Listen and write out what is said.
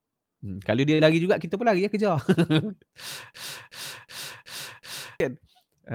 Hmm, kalau dia lari juga, kita pun lari ya kejar. kan?